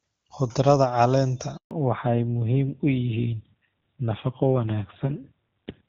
Khudradda caleenta waxay muhiim u yihiin nafaqo wanaagsan.